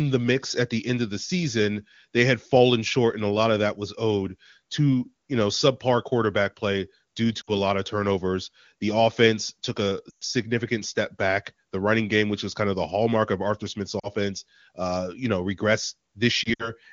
the mix at the end of the season, they had fallen short, and a lot of that was owed to, you know, subpar quarterback play due to a lot of turnovers. The offense took a significant step back. The running game, which was kind of the hallmark of Arthur Smith's offense, uh, you know, regressed this year.